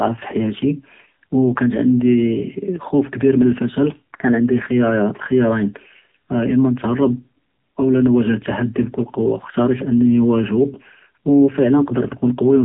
צעב פי חייאתי וכאנת ענד׳י ח׳וף כביר מן אלפשל כאן ענד׳י ח׳ייאר ח׳ייארין אמא נתערצ׳ אואלא נואעג׳ אלתח׳די בכול קווה ח׳תארית אני נואעג׳ו ופעלן קודרת נכון קוי